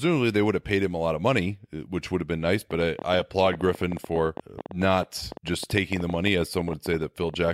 presumably, they would have paid him a lot of money, uh, which would have been nice. But I, I, applaud Griffin for uh, not just taking the money, as some would say that Phil